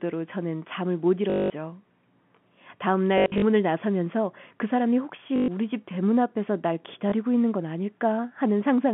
저는 잠을 못 잃었죠. 다음날 대문을 나서면서 그 사람이 혹시 우리 집 대문 앞에서 날 기다리고 있는 건 아닐까 하는 상상을